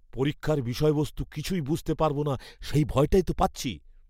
পরীক্ষার বিষয়বস্তু কিছুই বুঝতে পারব না সেই ভয়টাই তো পাচ্ছি।